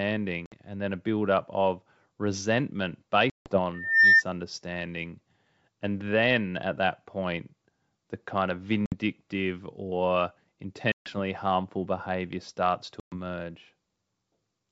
and then a build up of resentment based on misunderstanding, and then at that point, the kind of vindictive or intentionally harmful behavior starts to emerge.